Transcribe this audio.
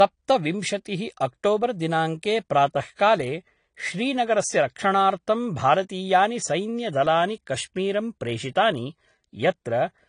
सप्तविंशतिः अक्टोबर् दिनाङ्के प्रातःकाले, श्रीनगरस्य रक्षणार्थं भारतीयानि सैन्यदलानि कश्मीरं प्रेषितानि, यत्र